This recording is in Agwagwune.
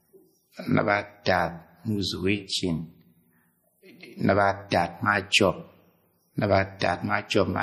Anɨb atad ma uzuge jin. Anɨb atad ma jọp. Anɨb atad ma jọp ma